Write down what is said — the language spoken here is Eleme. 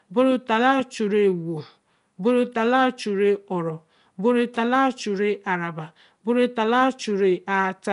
obo ree haa lee a-chuu re e-wo obo ree haa lee a-chuu re ō-ro obo ree haa lee a-chuu re aa ra ba obo ree haa lee a-chuu re aa